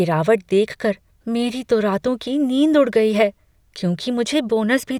गिरावट देखकर मेरी तो रातों की नींद उड़ गई है क्योंकि मुझे बोनस भी